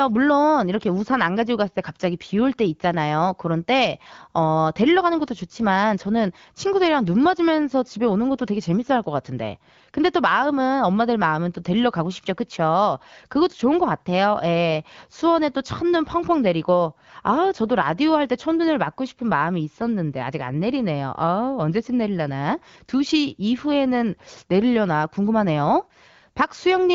물론 이렇게 우산 안 가지고 갔을 때 갑자기 비 올 때 있잖아요. 그런 때 어, 데리러 가는 것도 좋지만 저는 친구들이랑 눈 맞으면서 집에 오는 것도 되게 재밌어 할 것 같은데. 근데 또 마음은 엄마들 마음은 또 데리러 가고 싶죠. 그쵸? 그것도 좋은 것 같아요. 예. 수원에 또 첫눈 펑펑 내리고 아, 저도 라디오 할 때 첫눈을 맞고 싶은 마음이 있었는데 아직 안 내리네요. 어, 언제쯤 내릴려나 2시 이후에는 내릴려나 궁금하네요. 박수영님,